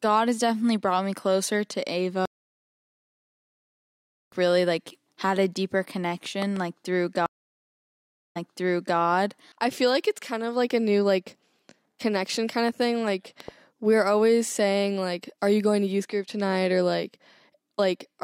God has definitely brought me closer to Ava really like had a deeper connection like through God. I feel like it's kind of like a new like connection kind of thing. Like we're always saying like are you going to youth group tonight or like like